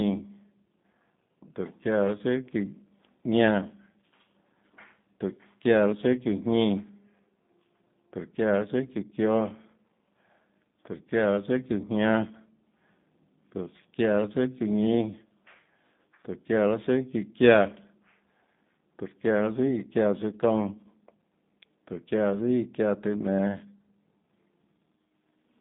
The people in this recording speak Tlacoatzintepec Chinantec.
tóhå çiáã raâ tsùàçiúã ñánã, tóhå çiáã raâ tsùàçiúãjñínã, tóhå çiáã ra tsùàçiúã çióâ, tóhå çiáã raâ tsùàçiúãjñánâ, tóhås çiáã aâ tsùàçiúãñínâ, tóhå çiáã raâ tsùà çiã çiáã, tóhå çiáã raâ tsùà çiã çiáã tsùâ çounã, tóhå çiáã raâ tsùà çiã çiáã tùâ nenã.